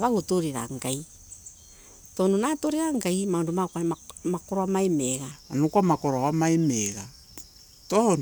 gutulila ngai tondo natulila ngai maundu Makala ni makorwa me mega tondu